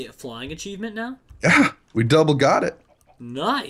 uh, flying achievement now? Yeah, we double got it. Nice.